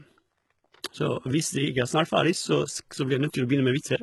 Så hvis det ikke er snart ferdig, så sk så blir jeg nødt til å begynne med vitser.